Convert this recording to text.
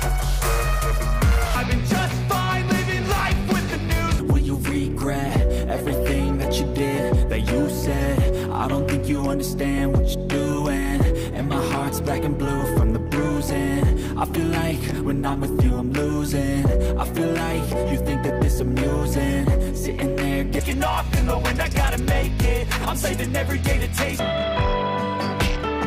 I've been just fine living life with the news Will you regret everything that you did, that you said I don't think you understand what you're doing And my heart's black and blue from the bruising I feel like when I'm with you I'm losing I feel like you think that this amusing Sitting there getting off in the wind I gotta make it I'm saving every day to taste